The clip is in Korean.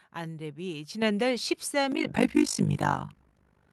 안랩이 지난달 13일 발표했습니다.